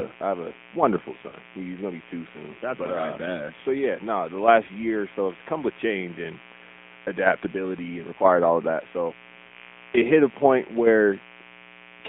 a I have a wonderful son. He's gonna be two soon. That's what I bash. So yeah, no, nah, the last year or so it's come with change and adaptability and required all of that. So it hit a point where